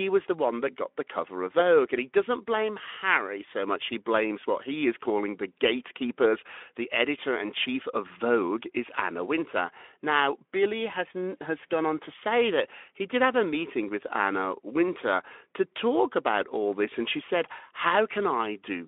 was the one that got the cover of Vogue. And he doesn't blame Harry so much, he blames what he is calling the gatekeepers. The editor and chief of Vogue is Anna Wintour. Now, Billy has, has gone on to say that he did have a meeting with Anna Wintour to talk about all this, and she said, How can I do